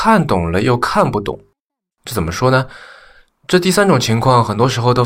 看懂了又看不懂，这怎么说呢？这第三种情况，很多时候都